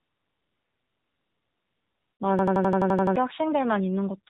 맞아요. 학생들만 있는 것도